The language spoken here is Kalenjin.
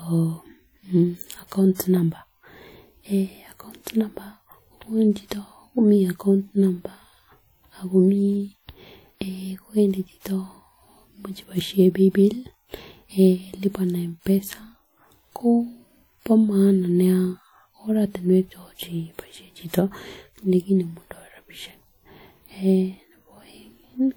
account number account number account number koimuche kobaishen paybill ih en lipa na mpesa koba maana nea en oratuniek chebaisien chito yekinemune rabisiek en neboange